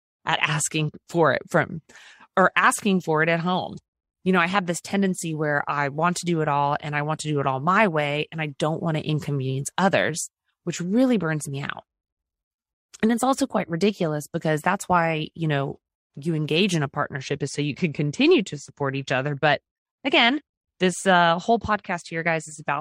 at asking for it from or asking for it at home. You know, I have this tendency where I want to do it all and I want to do it all my way and I don't want to inconvenience others, which really burns me out. And it's also quite ridiculous because that's why, you know, you engage in a partnership is so you can continue to support each other. But again, this uh, whole podcast here, guys, is about